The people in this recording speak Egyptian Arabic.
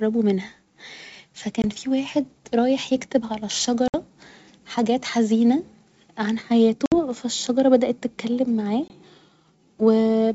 منها فكان في واحد رايح يكتب على الشجرة حاجات حزينة عن حياته فالشجرة بدأت تتكلم معاه و